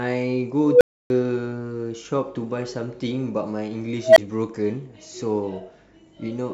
I go the shop to buy something but my english is broken so you know